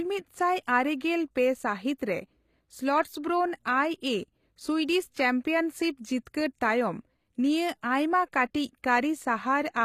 ᱜᱮᱞᱢᱤᱛ ᱥᱟᱭ ᱟᱨᱮᱜᱮᱞ ᱯᱮ ᱥᱟᱹᱦᱤᱛ ᱨᱮ ᱥᱞᱚᱴᱥᱵᱨᱳᱱ ᱟᱭ ᱮᱷ ᱥᱩᱭᱰᱤᱥ ᱪᱮᱢᱯᱤᱭᱚᱱᱥᱤᱯ ᱡᱤᱛᱠᱟᱹᱨ ᱛᱟᱭᱚᱢ, ᱱᱤᱭᱟᱹ ᱟᱭᱢᱟ ᱠᱟᱹᱴᱤᱡ ᱠᱟᱹᱨᱤ ᱥᱟᱦᱟᱨ